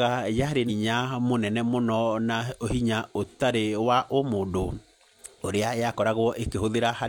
yaarĩ hinya mũnene mũnene mũno, na hinya ũtarĩ wa ũmũndũ. Ũrĩa yakoragwo ĩkĩhũthĩra harĩ